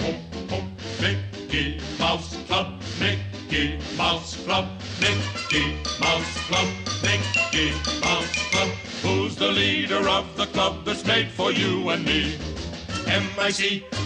Mickey Mouse Club, Mickey Mouse Club, Mickey Mouse Club, Mickey Mouse Club. Who's the leader of the club that's made for you and me? M-I-C-K-E-Y.